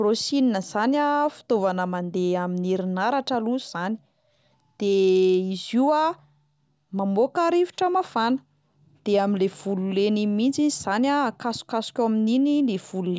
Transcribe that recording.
Brushing zany a fitaovana mandeha amin'ny herinaratra aloha 'zany, de izy io a mamoaka rivotra mafana, de amin'le volo lena iny mihitsy izy zany akasokasoka eo amin'iny ny volo